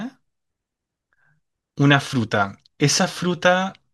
una fruta. ¿Esa fruta